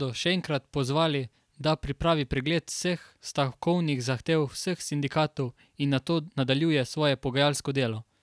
še enkrat pozvali, da pripravi pregled vseh stavkovnih zahtev vseh sindikatov in nato nadaljuje svoje pogajalsko delo.